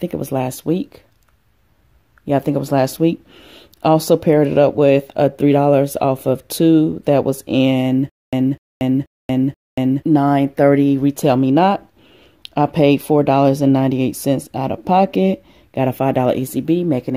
think it was last week. Yeah, I think it was last week. Also paired it up with a $3 off of two that was in 930 Retail Me Not. I paid $4.98 out of pocket. Got a $5 ECB, making